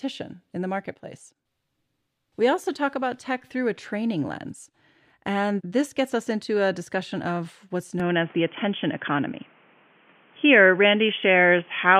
competition in the marketplace. We also talk about tech through a training lens. And this gets us into a discussion of what's known as the attention economy. Here, Randy shares how